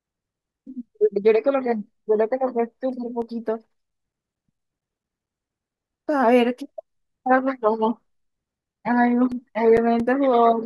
Yo le coloqué, yo le coloqué un poquito. A ver, ¿qué tal los lobos? Ay, no, obviamente el jugador